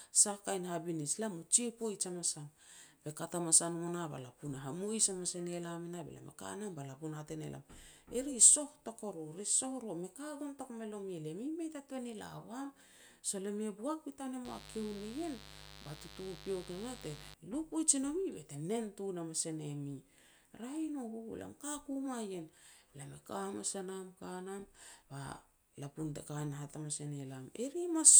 sah a kain habinij, lam mu jia poij hamas am. Be kat hamas a no nah ba lapun hamois hamas e ne lam e nah, be lam ka nam ba lapun hat e ne lam, "E ri e soh tok o ro, re soh o ro, me ka gon tok me nomi elia, mi mei ta tuan ni la wam. Sol e mi e boak bitan e moa kiu nien, ba totopiok ne nah te lu poij e ne mi be te nen tun hamas e ne mi." "Raeh i no bubu lam e ka ku mua ien." Lam ka hamas a nam ka nam ba lapun te ka na hat hamas e ne lam, "Eri e mas